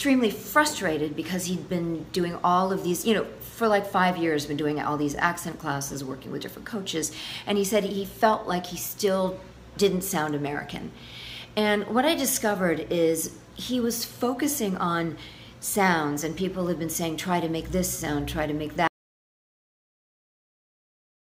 extremely frustrated because he'd been doing all of these, you know, for like five years, been doing all these accent classes, working with different coaches. And he said he felt like he still didn't sound American. And what I discovered is he was focusing on sounds, and people have been saying, try to make this sound, try to make that